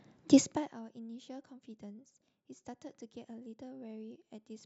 despite our initial confidence he started to get a little wary at this